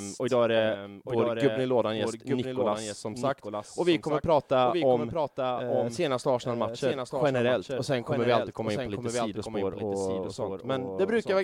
gäst. Eh, och idag är det vår gubben i lådan gäst Nikolas som sagt. Och vi kommer prata om eh, senaste Arsenal-matcher generellt och sen kommer vi alltid komma in på lite sidospår och, och, sånt.